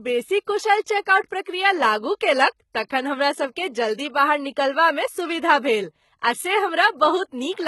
बेसी कुशल चेकआउट प्रक्रिया लागू कयलक तखन हमरासभकेँ जल्दी बाहर निकलबामे सुविधा भेल, आ से हमरा बहुत नीक